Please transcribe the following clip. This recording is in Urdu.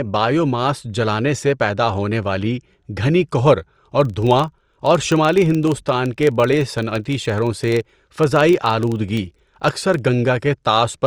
بائیو ماس جلانے سے پیدا ہونے والی گھنی کہر اور دھواں اور شمالی ہندوستان کے بڑے صنعتی شہروں سے فضائی آلودگی اکثر گنگا کے طاس پر